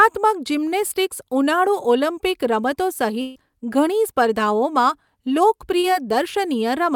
કલાત્મક જિમ્નેસ્ટિક્સ ઉનાળુ ઓલિમ્પિક રમતો સહિત ઘણી સ્પર્ધાઓમાં લોકપ્રિય દર્શનીય રમત